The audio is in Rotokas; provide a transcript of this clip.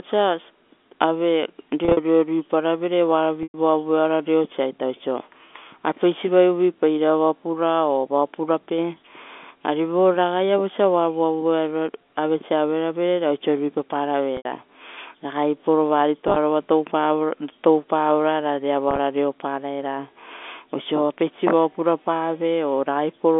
vosa ave reoreo ruiparave-re oaravivuavuvai-ia reosaita oiso, apeisivai uvuipai ra vao para, o purape, arivo ragaia vosa oavuavuvaia avesa averave ra ragai poromanto vate toaro. Tapo touparora ra verava ora reoparaera oiso,"apeisi vao purapave" o ragai